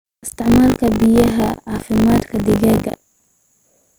Isticmaal hubiyaha caafimaadka digaaga.